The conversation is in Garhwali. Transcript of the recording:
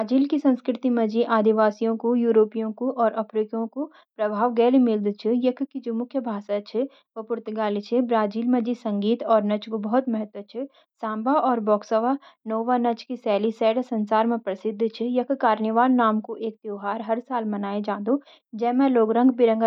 ब्राजील की संस्कृति माजी आदिवाशियों कू, युरोपियों और अफ्रिकियों कू प्रभाव गेली मिलदु छ। यख की जू मुक्य भासा छ व छ पुर्तगाली। ब्राजील माजी संगीत और नच कु बहुत महतव छ। साम्भा और बोक्साह नोवा नच की सेली सेडा संसज मा प्रसिध छ। यख कार्निवाल का नाम कू एक त्यौहार हर साल मनाए जांदू जमा लोग रण-बिरंगा